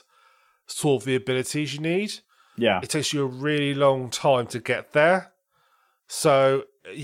sort of the abilities you need. Yeah. It takes you a really long time to get there. So